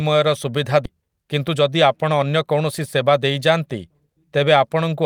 ବିନିମୟର ସୁବିଧା କିନ୍ତୁ ଯଦି ଆପଣ ଅନ୍ୟ କୌଣସି ସେବା ଦେଇ ଯାଆନ୍ତି ତେବେ ଆପଣଙ୍କୁ